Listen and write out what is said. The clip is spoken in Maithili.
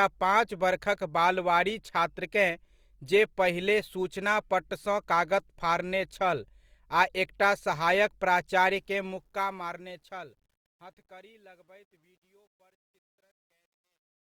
पाँच बरखक बालवाड़ी छात्रकेँ, जे पहिने सूचना पट्टसँ कागत फाड़ने छल आ एकटा सहायक प्राचार्यकेँ मुक्का मारने छल, हथकड़ी लगबैत वीडियो पर चित्रण कयल गेल।